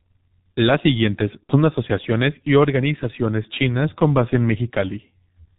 Las siguientes son asociaciones y organizaciones chinas con base en Mexicali.